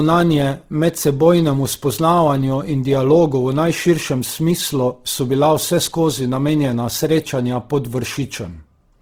nanje, medsebojnemu spoznavanju in dialogu v najširšem smislu so bila vseskozi namenjena srečanja pod Vršičem.